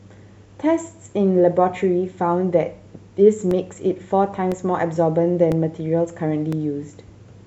tests in the laboratory found that this makes it four times more absorbent than materials currently used